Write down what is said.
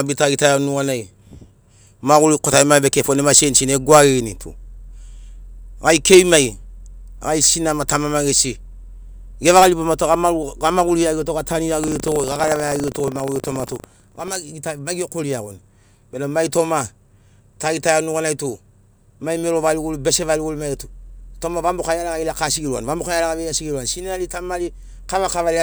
bita gitaiani nuganai maguri kota gema vekefoni ema sensini tu gai kei mai gai sinama tamama gesi gevaga riba matu gamaguri iagirito gatanu iagirito gagareva iagirito goi toma tu gama gita mai gekori iagoni bena mai toma tagitaiani nuganai tu mai mero variguri mai bese variguri mai geri tu toma vamoka iaraga asi giurani sinari tamari kavakava